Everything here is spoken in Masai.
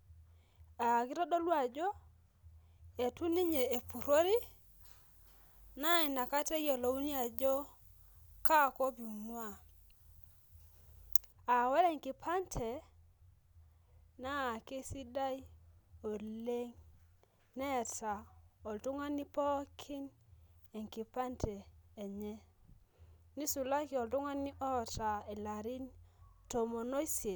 kitodolu ajo, eitu ninye epurori. naa inakata eyiolouni ajo kaakop inguaa. ore enkipande naa kisidai oleng neeta inkipande enye. nisulaki oltungani oota ilarin tomon oiset.